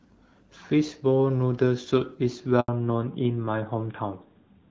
Fishball Noodle Soup IS Well known in My Hometown